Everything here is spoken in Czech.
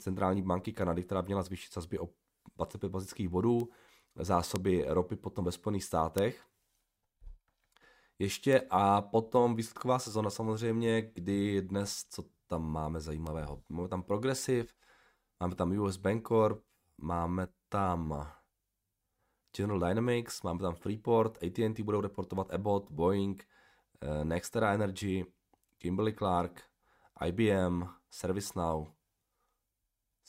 centrální banky Kanady, která měla zvýšit sazby o 25 bazických bodů, zásoby ropy potom ve Spojených státech. Ještě a potom výsledková sezona samozřejmě, kdy dnes, co tam máme zajímavého. Máme tam Progressive, máme tam US Bancorp, máme tam General Dynamics, máme tam Freeport, AT&T budou reportovat Abbott, Boeing, eh, Nextera Energy, Kimberly Clark, IBM, ServiceNow,